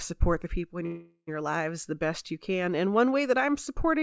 support the people in your lives the best you can. And one way that I'm supporting